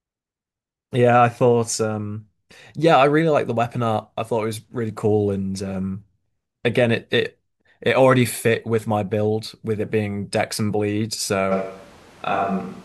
yeah. I thought, um, yeah, I really liked the weapon art. I thought it was really cool, and um, again, it it it already fit with my build, with it being Dex and Bleed. So um,